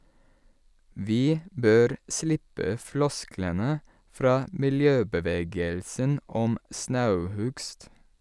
Vi bør slippe flosklene fra miljøbevegelsen om snauhugst,